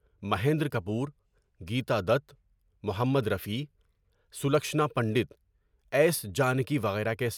Mahendra Kapoor, Geeta Dutt, Mohammed Rafi, Sulakshana Pandit, S Janaki وغیرہ کے